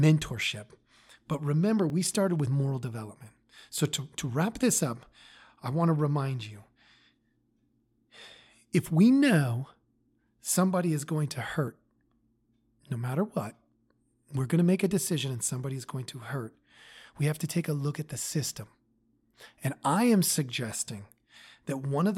mentorship. But remember, we started with moral development. So to, to wrap this up, I want to remind you if we know somebody is going to hurt, no matter what, we're going to make a decision and somebody is going to hurt. We have to take a look at the system. And I am suggesting that one of